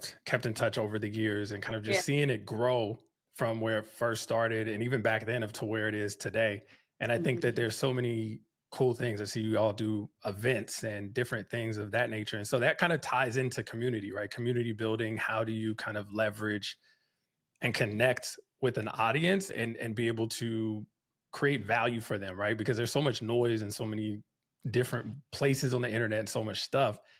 kept in touch over the years, and kind of just yeah. seeing it grow from where it first started, and even back then of to where it is today. And I mm-hmm. think that there's so many cool things. I see you all do events and different things of that nature, and so that kind of ties into community, right? Community building. How do you kind of leverage and connect with an audience and and be able to create value for them, right? Because there's so much noise and so many different places on the internet and so much stuff.